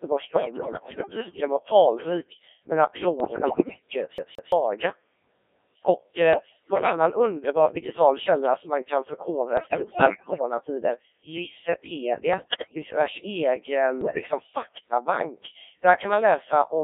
Göteborgs Dagblad att publiken var talrik, men applåderna mycket svaga. Och eh, på en annan underbar digital källa som man kan förkovra sig i så här i coronatider, Lisepedia, Lisebergs egen liksom, faktabank. Där kan man läsa om